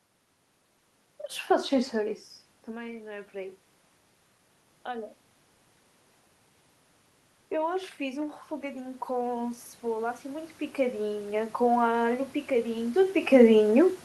mas se fosses sem chouriço, também não é por aí. Olha, Eu hoje fiz um refogadinho com cebola, assim muito picadinha, com alho picadinho, tudo picadinho,